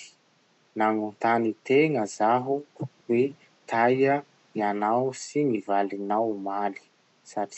Nanontany tena zaho hoe taia ianao sy ny valinao omaly